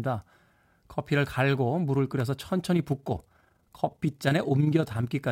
커피를 갈고 물을 끓여서 천천히 붓고 커피잔에 옮겨 담기까지